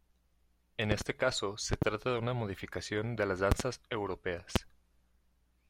En este caso se trata de una modificación de las danzas europeas.